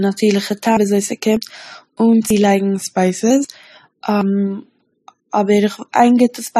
נאטורליכע טעם ווי אזוי ס'קומט אן צולייגן ספייסעס, אבער איין גוטע ספייס